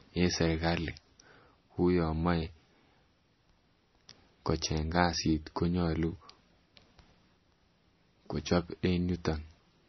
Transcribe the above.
eng srikalit kou yon mache kocheng kasit konyolu kochob eng yuton,